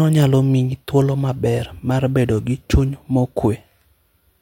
nyalo miyi thuolo maber mar bedo gi chuny mokuwe.